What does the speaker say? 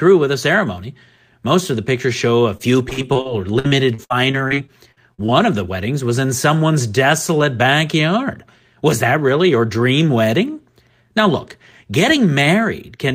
through with a ceremony. Most of the pictures show a few people or limited finery. One of the weddings was in someone's desolate backyard. Was that really your dream wedding? Now, look, getting married can